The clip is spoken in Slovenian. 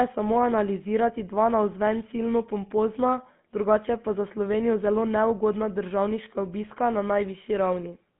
je samo analizirati dva navzven silno pompozna, drugače pa za Slovenijo zelo neugodna državniška obiska na najvišji ravni.